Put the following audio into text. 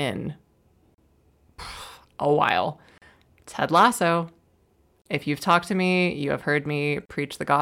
in a while Ted Lasso. If you've talked to me, you have heard me preach the